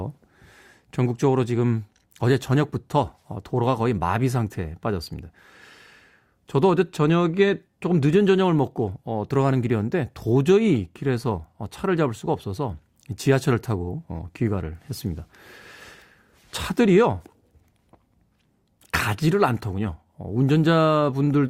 전국적으로 지금 어제 저녁부터 어, 도로가 거의 마비 상태에 빠졌습니다. 저도 어제 저녁에 조금 늦은 저녁을 먹고 어, 들어가는 길이었는데 도저히 길에서 어, 차를 잡을 수가 없어서 지하철을 타고 어, 귀가를 했습니다. 차들이요 가지를 않더군요. 어, 운전자분들도